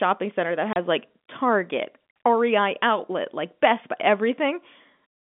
shopping center that has like Target, REI Outlet, like Best Buy, everything.